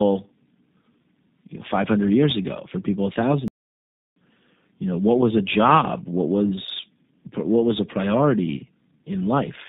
you know, 500 years ago, for people 1000 You know, what was a job? What was what was a priority in life?